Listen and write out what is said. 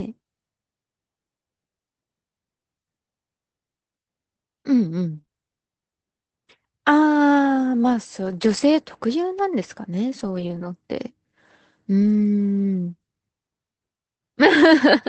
い。うんうん。ああ、まあそう、女性特有なんですかね、そういうのって。うーん。